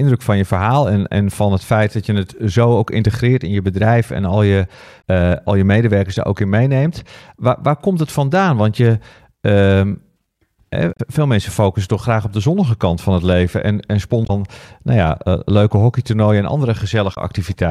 indruk van je verhaal en, en van het feit dat je het zo ook integreert in je bedrijf en al je, eh, al je medewerkers daar ook in meeneemt. Waar, waar komt het vandaan? Want je, ehm, eh, veel mensen focussen toch graag op de zonnige kant van het leven en, en sponsoren dan nou ja, eh, leuke hockeytoernooien en andere gezellige activiteiten.